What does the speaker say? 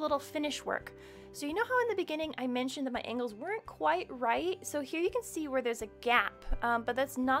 little finish work. So you know how in the beginning I mentioned that my angles weren't quite right? So here you can see where there's a gap, um, but that's not